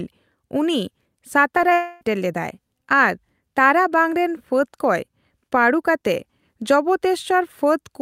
ᱩᱱᱤ ᱥᱟᱛᱟᱨᱟᱭ ᱥᱮᱴᱮᱨ ᱞᱮᱫᱟᱭ ᱟᱨ ᱛᱟᱨᱟᱵᱟᱝ ᱨᱮᱱ ᱯᱷᱟᱹᱫᱽ ᱠᱚᱭ ᱯᱟᱸᱰᱩ ᱠᱟᱛᱮ ᱡᱚᱵᱛᱮᱥᱥᱚᱨ ᱯᱷᱟᱹᱫ